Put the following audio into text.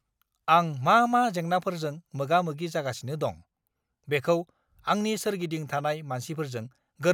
आं मा-मा जेंनाफोरजों मोगा-मोगि जागासिनो दं, बेखौ आंनि सोरगिदिं थानाय मानसिफोरजों